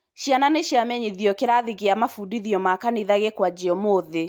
Ciana nĩciamenyithio kĩrathi gĩa mabudithio ma kanitha gĩkwanjia ũmũthĩ.